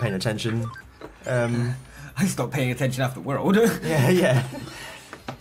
paying attention. Um, I stopped paying attention after World. yeah, yeah.